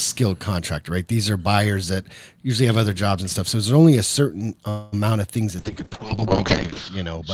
skilled contractor right these are buyers that usually have other jobs and stuff so there's only a certain amount of things that they could probably okay. do you know but